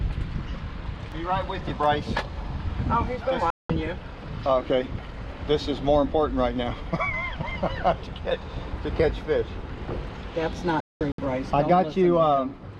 Be right with you, Bryce. Oh, he's been this, watching you. Okay, this is more important right now to, catch, to catch fish. That's not true, Bryce. Don't I got you. Um,